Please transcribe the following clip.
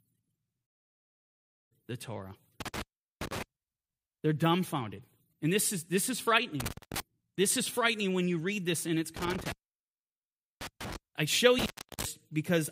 the Torah. They're dumbfounded. And this is, this is frightening. This is frightening when you read this in its I show this because